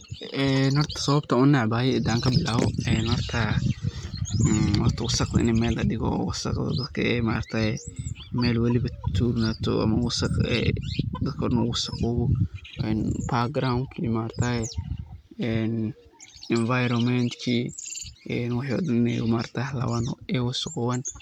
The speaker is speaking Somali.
Horta sababta aan unacbahay hadaan kabilaawo, horta wasaqda in meel ladigo ee wasaqda meel walbo aay tuurnaato oo wasaq dulkoo dan uu wasaqoobo, ee [background][environment] inaay halabaan oo aay wasaqooban